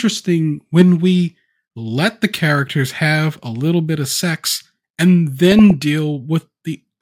interesting when we let the characters have a little bit of sex and then deal with the